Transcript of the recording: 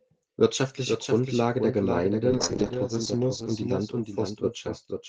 Wirtschaftliche Grundlage der Gemeinde sind der Tourismus und die Land- und Forstwirtschaft.